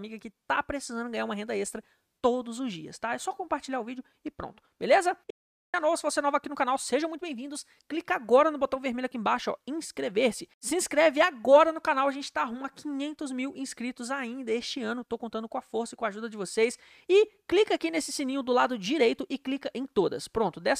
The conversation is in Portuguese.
amiga que tá precisando ganhar uma renda extra todos os dias, tá? É só compartilhar o vídeo e pronto, beleza? E é novo, se você é novo aqui no canal, sejam muito bem-vindos. Clica agora no botão vermelho aqui embaixo, ó, inscrever-se. Se inscreve agora no canal, a gente tá rumo a 500 mil inscritos ainda este ano. Tô contando com a força e com a ajuda de vocês. E clica aqui nesse sininho do lado direito e clica em todas. Pronto, dessa